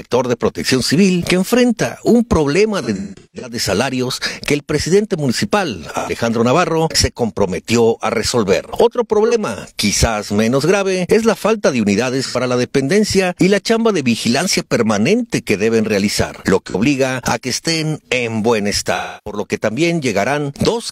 director de Protección Civil, que enfrenta un problema de disparidad de salarios que el presidente municipal, Alejandro Navarro, se comprometió a resolver. Otro problema, quizás menos grave, es la falta de unidades para la dependencia y la chamba de vigilancia permanente que deben realizar, lo que obliga a que estén en buen estado, que también llegarán dos